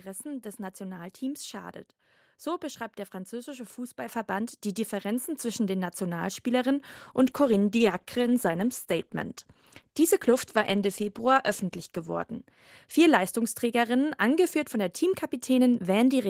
Interessen des Nationalteams schadet. So beschreibt der französische Fußballverband die Differenzen zwischen den Nationalspielerinnen und Corinne Diacre in seinem Statement. Diese Kluft war Ende Februar öffentlich geworden. Vier Leistungsträgerinnen, angeführt von der Teamkapitänin Vandy